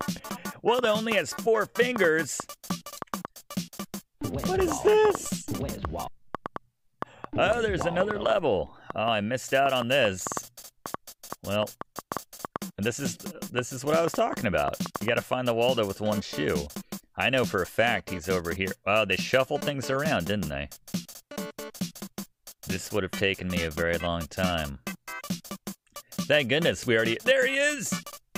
Waldo only has four fingers. Where's what is Waldo? this? Where's Waldo? Oh, there's Waldo? another level. Oh, I missed out on this. Well, this is this is what I was talking about. You got to find the Waldo with one shoe. I know for a fact he's over here. Oh, they shuffled things around, didn't they? This would have taken me a very long time. Thank goodness we already. There he is!